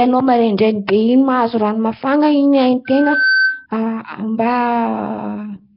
an̈ao marandrain̈y be in̈y, mahazo rano mafan̈a in̈y heni-ten̈a, mba